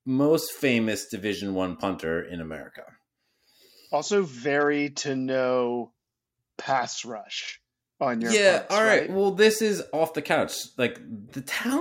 most famous Division One punter in America. Also, very to no pass rush on your yeah parts, all right. right well this is off the couch like the talent